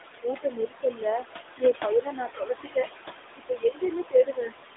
கூட்ட நெரிசல்ல என் பையன நான் தொளச்சிட்டேன் இப்போ எங்கேன்னு தேடுவேன்